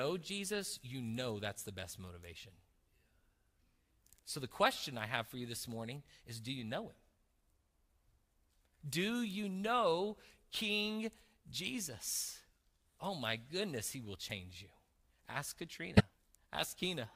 Jesus, you know that's the best motivation. So, the question I have for you this morning is do you know him? Do you know King Jesus? Oh my goodness, he will change you. Ask Katrina. Ask Kina.